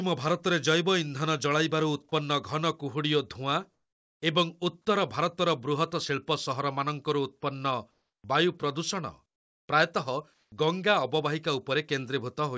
ଭାରତରେ ଜୈବ ଇନ୍ଧନ ଜଳାଇବାରୁ ଉତ୍ପନ୍ନ ଘନ କୁହୁଡ଼ି ଓ ଧୂଆଁ ଏବଂ ଉତ୍ତର ଭାରତର ବୃହତ ଶିଳ୍ପ ସହରମାନଙ୍କରୁ ଉତ୍ପନ୍ନ ବାୟୁ ପ୍ରଦୂଷଣ ପ୍ରାୟତଃ ଗଙ୍ଗା ଅବବାହିକା ଉପରେ କେନ୍ଦ୍ରୀଭୂତ